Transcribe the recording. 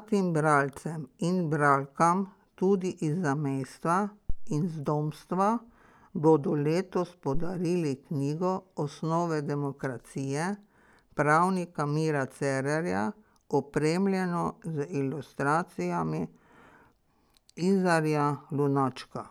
bralcem in bralkam, tudi iz zamejstva in zdomstva, bodo letos podarili knjigo Osnove demokracije pravnika Mira Cerarja, opremljeno z ilustracijami Izarja Lunačka.